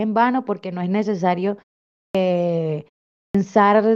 en vano porque no es necesario eh, pensar